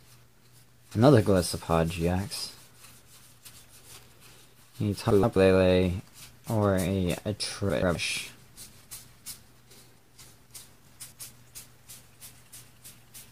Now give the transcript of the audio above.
another Golisopod GX. A Tapu Lele or a, a